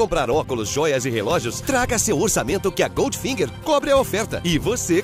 comprar óculos, joias e relógios, traga seu orçamento que a Goldfinger cobre a oferta. E você